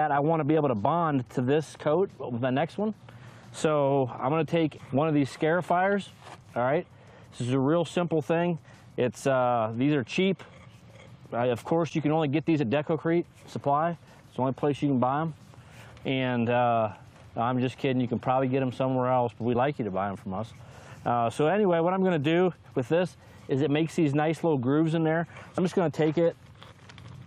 I wanna be able to bond to this coat, the next one. So I'm gonna take one of these scarifiers, all right? This is a real simple thing. It's, uh, these are cheap, Right? Uh, of course, you can only get these at Deco-Crete Supply. It's the only place you can buy them. And uh, I'm just kidding. You can probably get them somewhere else, but we'd like you to buy them from us. Uh, so anyway, what I'm going to do with this is it makes these nice little grooves in there. So I'm just going to take it